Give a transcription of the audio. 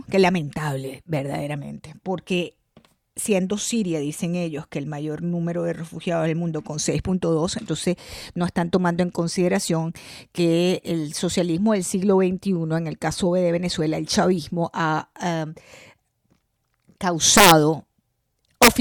Que lamentable, verdaderamente, porque siendo Siria, dicen ellos, que el mayor número de refugiados del mundo con 6.2, entonces no están tomando en consideración que el socialismo del siglo XXI, en el caso de Venezuela, el chavismo, ha... Eh, causado